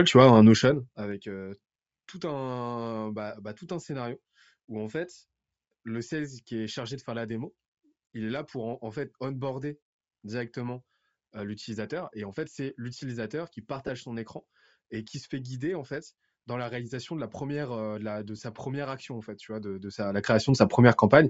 tu vois, un Notion avec euh, tout un bah, bah, tout un scénario où en fait le sales qui est chargé de faire la démo, il est là pour en, fait onboarder directement l'utilisateur et en fait c'est l'utilisateur qui partage son écran et qui se fait guider en fait dans la réalisation de la première euh, de, sa première action en fait tu vois de, sa, la création de sa première campagne